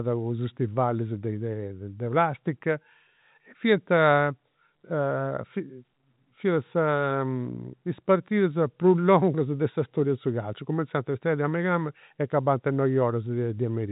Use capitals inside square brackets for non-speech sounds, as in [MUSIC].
cun is stivalis de de [HESITATION] de plastica. Fiant [HESITATION] fiat sa, is partidas prus longas de sa storia de su calciu, cumenzant ais tres de meigama e acabanta a i' noioras de a merì.